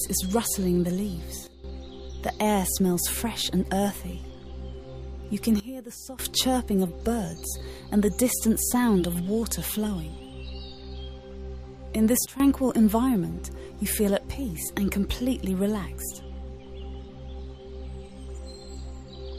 is rustling the leaves. The air smells fresh and earthy. You can hear the soft chirping of birds and the distant sound of water flowing. In this tranquil environment, you feel at peace and completely relaxed.